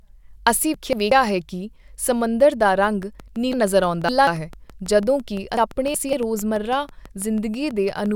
ਅਸੀਂ ਵੇਖਿਆ ਹੈ ਕਿ ਸਮੁੰਦਰ ਦਾ ਰੰਗ ਨੀਲਾ ਨਜ਼ਰ ਆਉਦਾ ਹੈ, ਜਦੋਂ ਕਿ ਅਸੀਂ ਆਪਣੇ ਰੋਜ਼ਮਰਾ ਜ਼ਿੰਦਗੀ ਦੇ